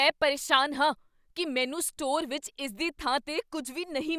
ਪਰੇਸ਼ਾਨ ਹਾਂ ਕੀ ਮੈਨੂੰ ਸਟੋਰ ਵਿੱਚ ਇਸਦੀ ਥਾਂ 'ਤੇ ਕੁੱਝ ਵੀ ਨਹੀਂ